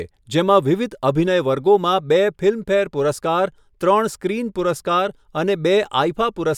જેમાં વિવિધ અભિનય વર્ગોમાં બે ફિલ્મફેર પુરસ્કાર, ત્રણ સ્ક્રીન પુરસ્કાર અને બે આઈફા